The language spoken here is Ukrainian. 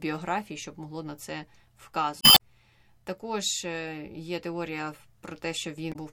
біографії, щоб могло на це вказувати. Також е, є теорія про те, що він був